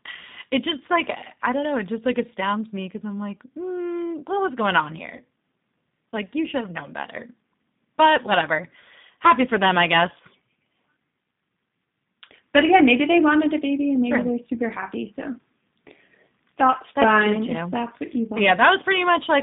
it just like I don't know, it just like astounds me because I'm like, mm, what was going on here? Like you should have known better, but whatever. Happy for them, I guess. But again, maybe they wanted a baby and maybe True. they're super happy, so that's, that's fine. True too. that's what you want. But yeah, that was pretty much like